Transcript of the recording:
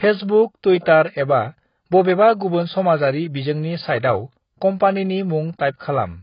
"Facebook, Twitter एबा बबेबा गुबुन समाजारि बिजोंनि साइटआव कम्पानिनि मुं टाइप खालाम।"